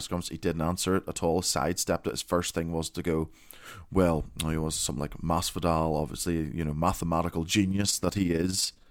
conference, he didn't answer it at all. Sidestepped it. His first thing was to go, well, he was something like Masvidal, obviously, you know, mathematical genius that he is.